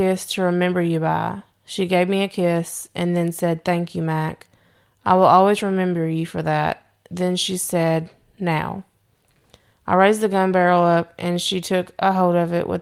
kiss to remember you by. She gave me a kiss and then said, Thank you, Mac. I will always remember you for that. Then she said, Now. I raised the gun barrel up and she took a hold of it with